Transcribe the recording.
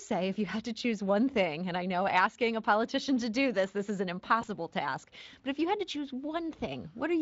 say if you had to choose one thing? And I know asking a politician to do this, this is an impossible task. But if you had to choose one thing, what are you